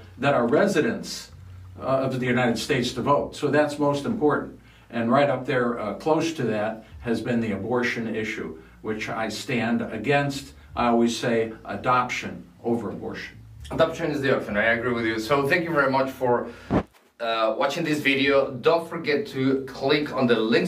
that are residents uh, of the United States to vote. So that's most important. And right up there, close to that, has been the abortion issue, which I stand against I always say adoption over abortion. Adoption is the option, I agree with you. So thank you very much for uh, watching this video. Don't forget to click on the links